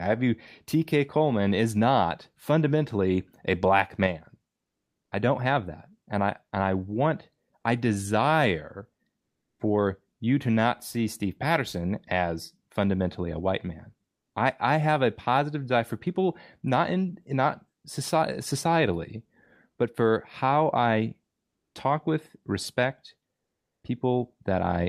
I view TK Coleman is not fundamentally a black man. I don't have that, and I and I want, I desire for you to not see Steve Patterson as fundamentally a white man. I, I have a positive desire for people not in not society, societally, but for how I talk with, respect people that I